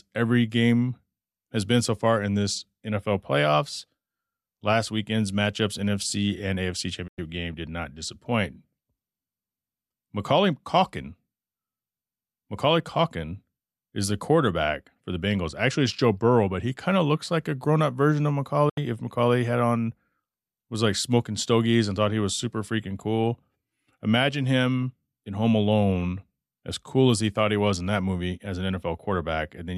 every game has been so far in this NFL playoffs, last weekend's matchups, NFC and AFC championship game, did not disappoint. Macaulay Culkin, Macaulay Culkin is the quarterback for the Bengals. Actually, it's Joe Burrow, but he kind of looks like a grown up version of Macaulay. If Macaulay had on, was like smoking stogies and thought he was super freaking cool, Imagine him in Home Alone, as cool as he thought he was in that movie as an NFL quarterback, and then